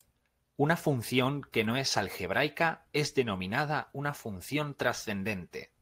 Una función que no es algebraica es denominada una función trascendente.